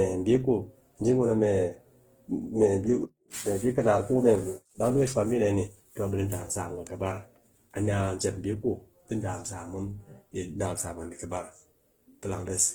mee ku ji wul a mee a kɨ naar ku ku mee ngu dang ɗi ka shwan mbi dee ni toh be ɗi nadam sam nga kɨbar, ɗi ndam sam nga kɨbar. A ni a jep mbi ku ɗi ndam sam an yi kɨbar, plang des.